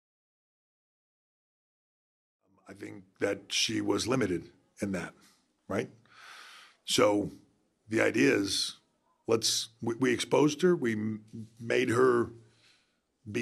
um, I think that she was limited in that, right? So the idea is let's, we, we exposed her, we made her be